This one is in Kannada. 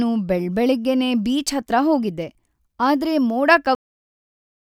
ಬೆಳಬೆಳಗ್ಗೆನೇ ಬೀಚ್‌ ಹತ್ರ ಹೋಗಿದ್ದೆ, ಆದ್ರೆ ಮೋಡ ನಂಗೆ